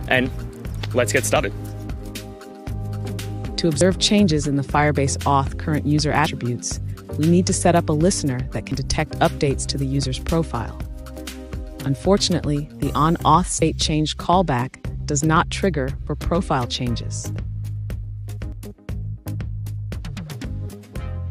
And let's get started. To observe changes in the Firebase Auth current user attributes, we need to set up a listener that can detect updates to the user's profile. Unfortunately, the on auth state change callback does not trigger for profile changes.